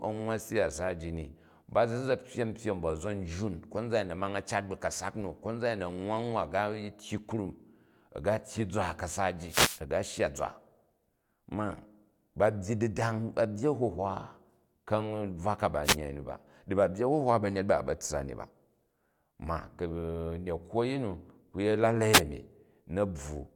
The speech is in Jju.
a̱ nwai siyasa ji ni ba za̱ pyyem pyyem ba a̱za̱jjuni ka̱nzan a̱yin a̱mang a̱ cat ba ka̱sak na, konzan a̱pin a̱ nwwa nwwa a̱ ga tyyi ihram, a̱ ga tyyi zwa ka̱sa ji, a̱ ga shya zwa. Ma ba byyi didang, ba byyi a̱huhwa kabvwa ka ba n nyyai ni ba di ba byyi a̱huhwa ba̱nyet ba a̱ ba̱ tssa ni ba. Ma̱ ku a̱nekwo a̱yin nu, ku yet a̱lalei ani na̱ bvwo.